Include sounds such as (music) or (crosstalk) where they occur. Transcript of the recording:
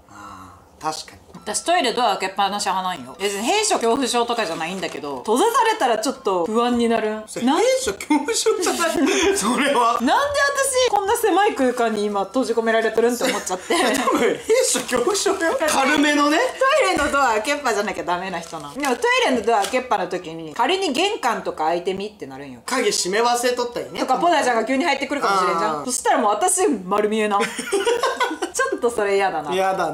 ああ確かに私トイレドア開けっぱなし派なんよ。別に閉所恐怖症とかじゃないんだけど、閉ざされたらちょっと不安になる。それなん閉所恐怖症じゃない (laughs) それは。なんで私こんな狭い空間に今閉じ込められてるんって思っちゃって。(laughs) 多分閉所恐怖症よ。(laughs) 軽めのね。トイレのドア開けっぱじゃなきゃダメな人なの。でもトイレのドア開けっぱの時に、仮に玄関とか開いてみってなるんよ。鍵閉め忘れとったりね。とか、ポナちゃんが急に入ってくるかもしれんじゃん。そしたらもう私丸見えな。ょっとそれ嫌だな嫌だ